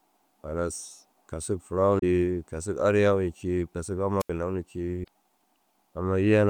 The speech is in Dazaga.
Halas kasig fura u cii, kasig ariya u na cii, kasig amma ginna u na cii. Amma yii- a na